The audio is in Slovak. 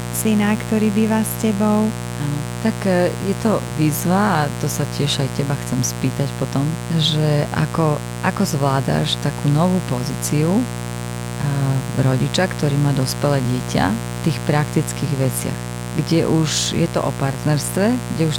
syna, ktorý býva s tebou. Áno. Tak e, je to výzva a to sa tiež aj teba chcem spýtať potom, že ako, ako zvládaš takú novú pozíciu, rodiča, ktorý má dospelé dieťa v tých praktických veciach kde už je to o partnerstve, kde už